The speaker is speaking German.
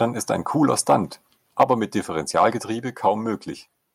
ist ein cooler Stunt, aber mit Differentialgetriebe kaum möglich.